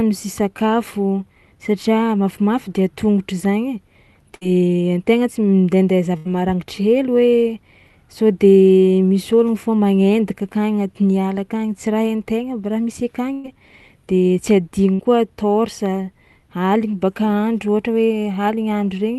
sy sakafo satria mafimafy dia an-tongotro zaigny ai de an-tegna tsy mindainday zava-marangitry hely hoe sao de misy ôlogno fao magnendaka akagny agnatin'ny ala akagny tsy raha hain-tegna aby raha misy akagny ke de tsy adino koa torche a aligny baka andro ohatra hoe aligny andro regny